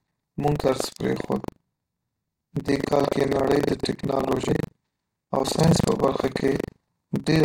موږ ته درس پریېښود. دې کال کې نړۍ د ټکنالوژوۍ او ساینس په برخه کې ډیر